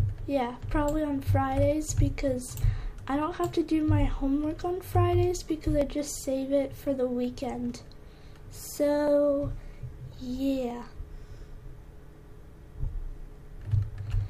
Yeah, probably on Fridays because I don't have to do my homework on Fridays because I just save it for the weekend. So, yeah.